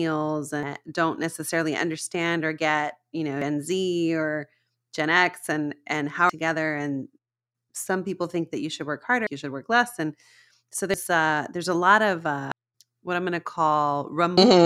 millennials and uh, don't necessarily understand or get you know Gen Z or Gen X and and how together and some people think that you should work harder you should work less and so there's this uh there's a lot of uh what i'm going to call rumbling mm-hmm.